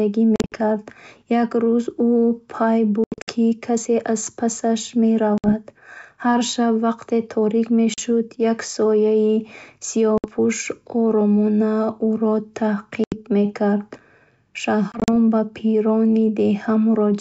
мекард. Як рӯз, ӯ пай бурд, ки касе аз пасаш меравад. Ҳар шаб, вақте торик мешуд, як фигураи сиёҳпӯш оромона ӯро таъқиб мекард. Шаҳром ба пирони деҳа